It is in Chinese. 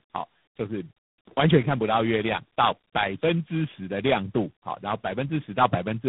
好，就是完全看不到月亮到百分之十的亮度，好，然后百分之十到百分之